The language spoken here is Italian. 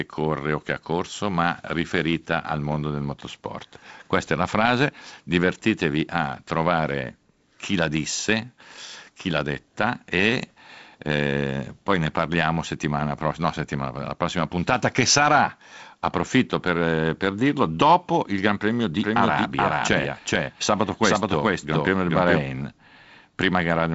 corre o che ha corso, ma riferita al mondo del motorsport. Questa è la frase, divertitevi a trovare chi la disse, chi l'ha detta e eh, poi ne parliamo settimana prossima, no, settimana, la prossima puntata che sarà, approfitto per, eh, per dirlo, dopo il Gran Premio di Arabia, cioè sabato questo, Gran Premio del Bahrain, prima gara del